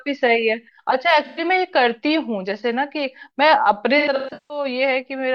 सही है अच्छा एक्चुअली मैं ये करती हूँ जैसे ना कि मैं अपने तरफ से तो ये है कि मेरा